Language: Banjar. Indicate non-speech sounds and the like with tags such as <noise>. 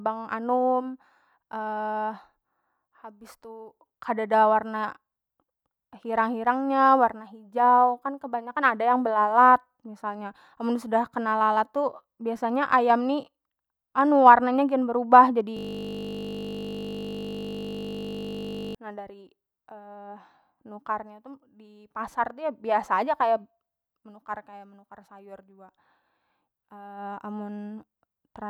habang anum <hesitation> habis tu kadada warna hirang- hirangnya warna hijau kan kebanyakan ada yang belalat misalnya mun sudah kena lalat tu biasanya ayam ni anu warnanya gin berubah jadi nah dari <hesitation> nukarnya tu dipasar tu ya biasa aja kaya menukar kaya menukar sayur jua <hesitation> amun